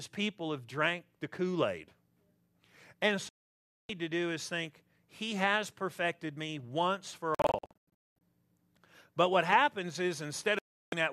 people have drank the Kool Aid. And so, need to do is think, He has perfected me once for all. But what happens is instead at